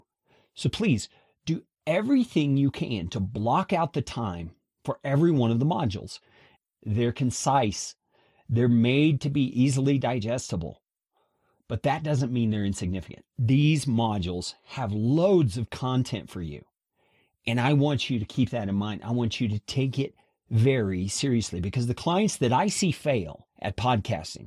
So please do everything you can to block out the time for every one of the modules. They're concise. They're made to be easily digestible. But that doesn't mean they're insignificant. These modules have loads of content for you. And I want you to keep that in mind. I want you to take it very seriously because the clients that I see fail at podcasting